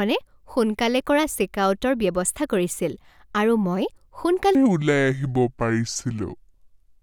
সোনকালে কৰা চেকআউটৰ ব্যৱস্থা কৰিছিল আৰু মই সোনকালে ওলাই আহিব পাৰিছিলো।